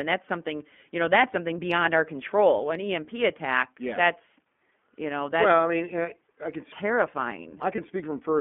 and that's something you know that's something beyond our control an emp attack yeah. that's you know that's well i mean I, I can terrifying i can speak from